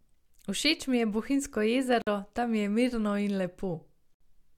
Všeč mi je Bohinjsko jezero, tam je mirno in lepo.